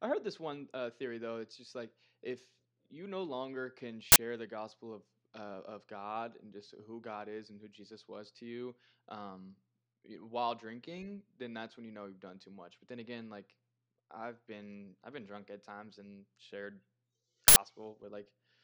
I heard this one uh, theory, though. It's just like if you no longer can share the gospel of uh, of God and just who God is and who Jesus was to you um, while drinking, then that's when you know you've done too much. But then again, like I've been I've been drunk at times and shared gospel with like